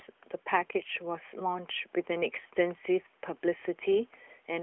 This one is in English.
the package was launched with an extensive publicity and